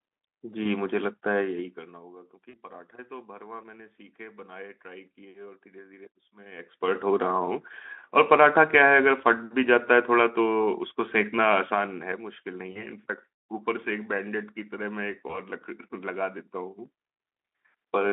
जी मुझे लगता है यही करना होगा क्योंकि पराठे तो भरवा मैंने सीखे बनाए ट्राई किए और धीरे धीरे उसमें एक्सपर्ट हो रहा हूँ और पराठा क्या है अगर फट भी जाता है थोड़ा तो उसको सेकना आसान है मुश्किल नहीं इनफैक्ट ऊपर से एक बैंडेड की तरह मैं एक और लकड़ी लगा देता हूँ पर